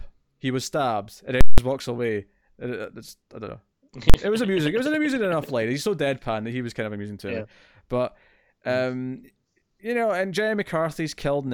He was stabbed," and then just walks away. It's, uh, I don't know. It was amusing. it was an amusing enough line. He's so deadpan that he was kind of amusing too. Yeah. But um, you know, and Jenny McCarthy's killed